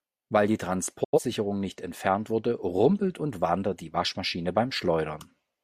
Weil die Transportsicherung nicht entfernt wurde, rumpelt und wandert die Waschmaschine beim Schleudern.